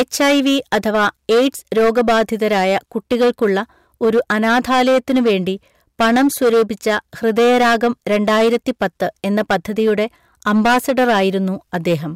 HIV അഥവാ AIDS രോഗബാധിതരായ കുട്ടികൾക്കുള്ള ഒരു അനാഥാലയത്തിനുവേണ്ടി പണം സ്വരൂപിച്ച ഹൃദയരാഗം രണ്ടായിരത്തിപ്പത്ത് എന്ന പദ്ധതിയുടെ അംബാസഡറായിരുന്നു അദ്ദേഹം.